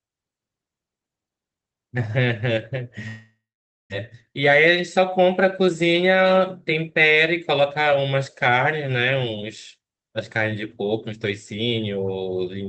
É. E aí a gente só compra, cozinha, tempera e coloca umas carnes, né? Uns, as carnes de porco, uns toicinho,